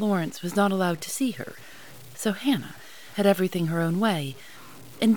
Lawrence was not allowed to see her, so Hannah had everything her own way, and